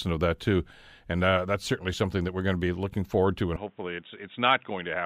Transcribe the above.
of that too. And uh, that's certainly something that we're going to be looking forward to. And hopefully, it's it's not going to